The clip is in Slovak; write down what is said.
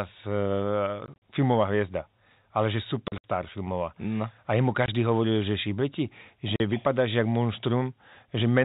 raz uh, filmová hviezda ale že superstar filmová. No. A jemu každý hovoril, že šibeti, že vypadáš jak monštrum, že meno